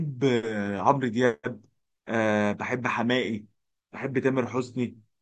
آه، عمرو دياب أه بحب حماقي بحب تامر حسني